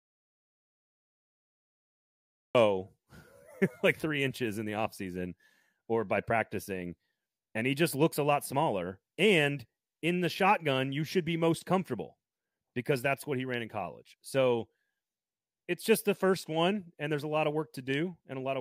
other grow like three inches in the offseason or by practicing. And he just looks a lot smaller. And in the shotgun, you should be most comfortable because that's what he ran in college. So it's just the first one. And there's a lot of work to do and a lot of